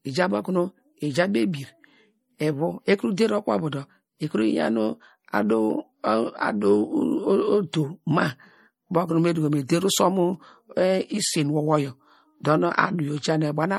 ija bokunu, ija ubo ebir`, ivu ekum der okuvu dor iyi kuru yan adu odo m bokunu me dukumu eder usom isen wor wor yor dor nu adu yor oja yor, bonu